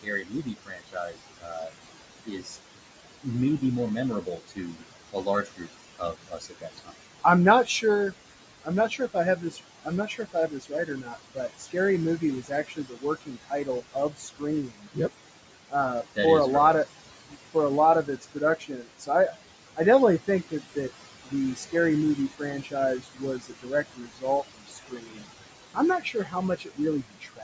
scary movie franchise uh, is maybe more memorable to a large group of us at that time. I'm not sure. I'm not sure if I have this. I'm not sure if I have this right or not. But Scary Movie was actually the working title of Scream. Yep. Uh, for a right. lot of for a lot of its production, so I I definitely think that that the scary movie franchise was a direct result of Scream. I'm not sure how much it really detracted